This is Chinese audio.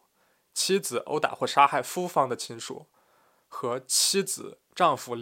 妻子殴打或杀害夫方的亲属，和妻子、丈夫